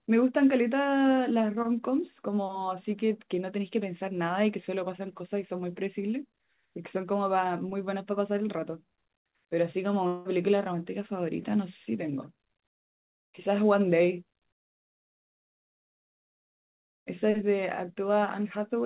me gustan caleta las romcoms, como así que, que no tenéis que pensar nada y que solo pasan cosas y son muy predecibles, y que son como pa- muy buenas para pasar el rato. Pero así como película romántica favorita, no sé si tengo. Quizás One Day. Esa es de, actúa Anne Hathaway